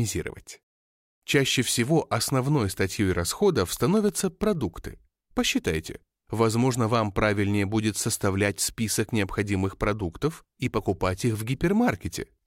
оптимизировать. Чаще всего основной статьей расходов становятся продукты. Посчитайте, Возможно, вам правильнее будет составлять список необходимых продуктов и покупать их в гипермаркете,